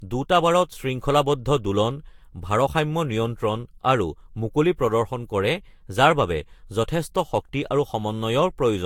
দুটা বাৰত শৃংখলাবদ্ধ দোলন, ভাৰসাম্য নিয়ন্ত্ৰণ আৰু মুকলি প্ৰদৰ্শন কৰে যাৰ বাবে যথেষ্ট শক্তি আৰু সমন্বয়ৰ প্ৰয়োজন